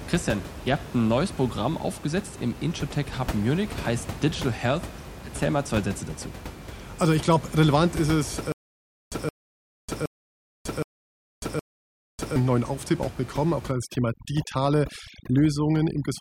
Christian, ihr habt ein neues Programm aufgesetzt im Introtech Hub Munich, heißt Digital Health. Erzähl mal zwei Sätze dazu. Also ich glaube, relevant ist es, äh, neuen Auftrieb auch bekommen, auch gerade das Thema digitale Lösungen im